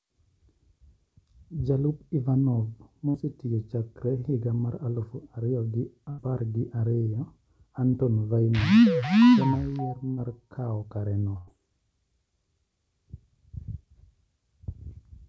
Jalup Ivanov mosetiyo chakre higa mar aluf ariyo gi apar gi ariyo Anton Vaino ema oyier mar kawo kareno.